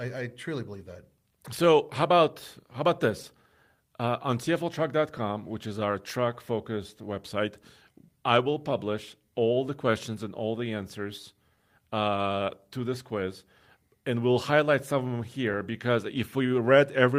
I, I truly believe that. So how about how about this? Uh, on tfltruck.com, which is our truck-focused website, I will publish all the questions and all the answers uh, to this quiz and we'll highlight some of them here because if we read